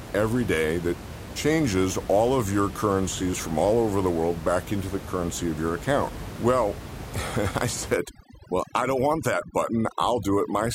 every day that changes all of your currencies from all over the world back into the currency of your account. Well, I said, well, I don't want that button. I'll do it